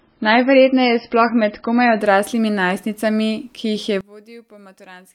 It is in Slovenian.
Najverjetneje sploh med komaj odraslimi najstnicami, ki jih je vodil po maturantskih